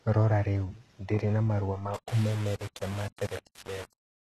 Rora rĩu, ndirĩ na marũa ma ũmemerekia ma terebiceni